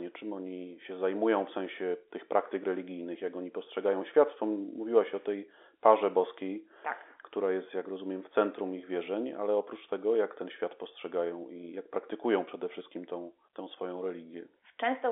Czym oni się zajmują w sensie tych praktyk religijnych? Jak oni postrzegają świat? mówiłaś o tej parze boskiej, tak. która jest, jak rozumiem, w centrum ich wierzeń, ale oprócz tego, jak ten świat postrzegają i jak praktykują przede wszystkim tą, tą swoją religię? Często